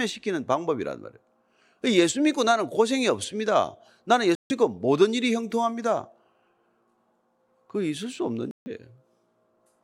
참여시키는 방법이란 말이에요. 예수 믿고 나는 고생이 없습니다. 나는 예수 믿고 모든 일이 형통합니다. 그 있을 수 없는 일이에요.